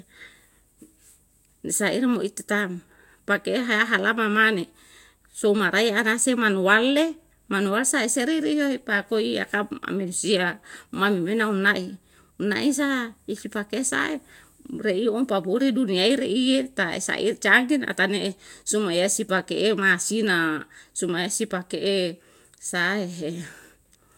saire mo ite tam pakei haha halama mane sou maraya anase manuwal le, manuwal si ise ririyoe paku iya kam amensia, ma memena umna'i naisa isi pake sae reilom papuri duniyai reiye ta'e saiye canggih atane 'e sumayasi pake eu ma'asina sumaya si pake'e sae he